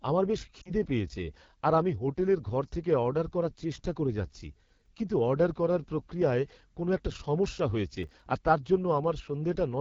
আমার বেশ খিদে পেয়েছে আর আমি হোটেলের ঘর থেকে অর্ডার করার চেষ্টা করে যাচ্ছি কিন্তু অর্ডার করার প্রক্রিয়ায় কোনো একটা সমস্যা হয়েছে আর তার জন্য আমার সন্ধেটা